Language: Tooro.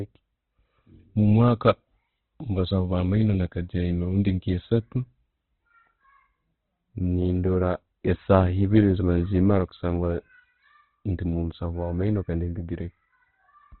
Omuwaka, abasaho ba maino nagagyayo emirundi nke'esatu, nendora esaaha ebiri ziba nezimara kusangwa ndi wo'omusaho wamaino, ndugireyo.